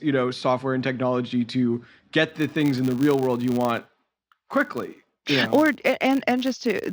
you know, software and technology to get the things in the real world you want quickly. You know? Or and and just to